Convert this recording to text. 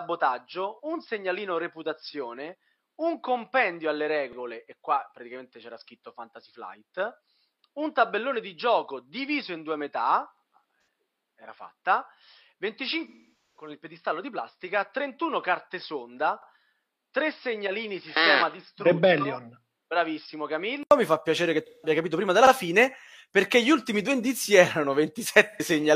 sabotaggio, un segnalino reputazione, un compendio alle regole, e qua praticamente c'era scritto Fantasy Flight, un tabellone di gioco diviso in due metà, era fatta, 25 il pedestallo di plastica, 31 carte sonda, 3 segnalini eh, sistema distrutto. Rebellion. Bravissimo Camillo, mi fa piacere che tu capito prima della fine, perché gli ultimi due indizi erano 27 segnalini